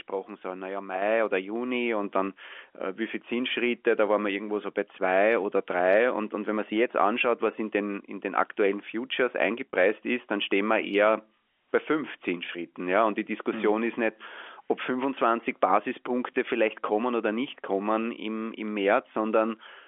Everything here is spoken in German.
gesprochen, so, naja, Mai oder Juni und dann äh, wie viele Zinsschritte, da waren wir irgendwo so bei zwei oder drei. Und, und wenn man sich jetzt anschaut, was in den, in den aktuellen Futures eingepreist ist, dann stehen wir eher bei fünf Zinsschritten. Ja. Und die Diskussion mhm. ist nicht, ob 25 Basispunkte vielleicht kommen oder nicht kommen im, im März, sondern